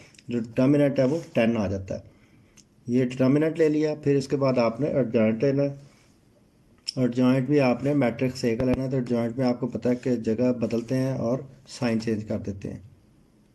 जो डिटर्मिनेंट है वो टेन आ जाता है ये डिटर्मिनेंट ले लिया फिर इसके बाद आपने एडजॉइंट लेना है और जॉइंट भी आपने मैट्रिक्स से का लेना है तो जॉइंट में आपको पता है कि जगह बदलते हैं और साइन चेंज कर देते हैं